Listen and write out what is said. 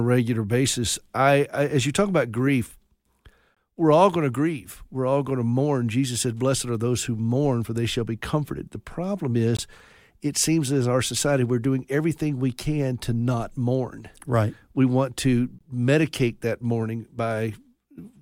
regular basis. I, I as you talk about grief, we're all going to grieve. We're all going to mourn. Jesus said, "Blessed are those who mourn, for they shall be comforted." The problem is it seems as our society we're doing everything we can to not mourn. Right. We want to medicate that mourning by